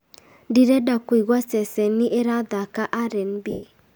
ndĩrenda kũigua ceceni ĩrathaaka r n b